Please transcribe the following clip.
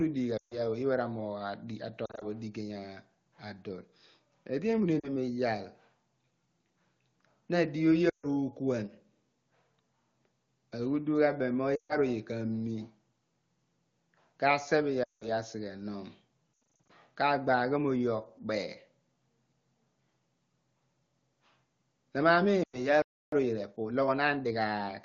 redighi ghan iyaar oye ra moogh ra tol ghan bo digey adol pho edi emuneniom iyal na adighi oye aruukuan aghuduugh abem mo oye ka/gbe ghiom oye okpe na ma mun iyaar oye re pu logho naan dighaagh